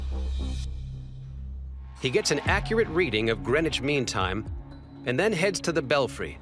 He gets an accurate reading of Greenwich Mean Time and then heads to the belfry